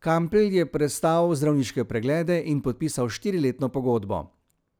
Kampl je prestal zdravniške preglede in podpisal štiriletno pogodbo.